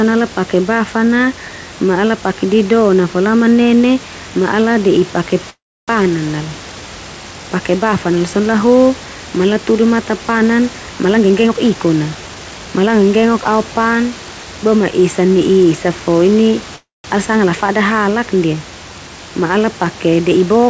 na ala pake bafan na, ma ala pake didon na fo lamanene, ma ala de'i pake panan al. Pake bafan nal so na laho, ma latudu mata panan, ma langgenggengok ikon al, ma langgenggegok aopan, boma ma esa ne'i esa fo ala sanga lafada halak ndia, ma ala pake de'i bok